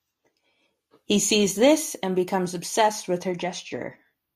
He sees this and becomes obsessed with her gesture.